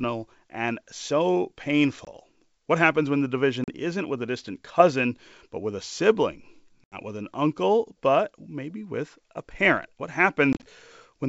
and so painful? What happens when the division isn't with a distant cousin, but with a sibling? Not with an uncle, but maybe with a parent? What happens when